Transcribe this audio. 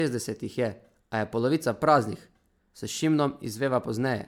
šestdeset jih je, a je polovica praznih, s Šimnom izveva pozneje.